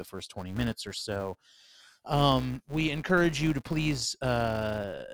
first twenty minutes or so. Um, we encourage you to please uh,